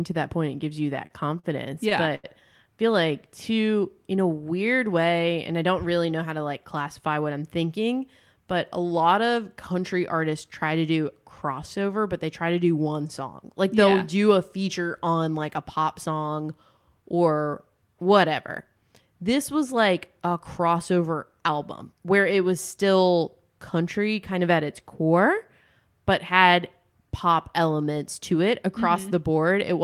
to that point it gives you that confidence yeah. but I feel like too in a weird way and i don't really know how to like classify what i'm thinking but a lot of country artists try to do crossover, but they try to do one song. Like they'll yeah. do a feature on like a pop song or whatever. This was like a crossover album where it was still country kind of at its core, but had pop elements to it across mm-hmm. the board. It